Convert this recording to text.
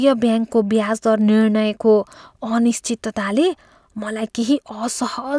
ब्याङ्कको ब्याज दर निर्णयको अनिश्चितताले मलाई केही असहज